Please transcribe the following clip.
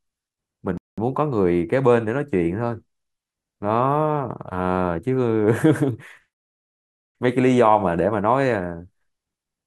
mình muốn có người kế bên để nói chuyện thôi đó à, chứ mấy cái lý do mà để mà nói à,